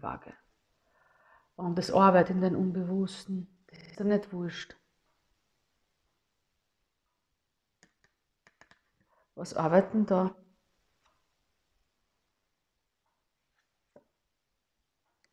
Waage. Und das arbeitet in deinem Unbewussten. Das ist dir nicht wurscht. Was arbeiten da?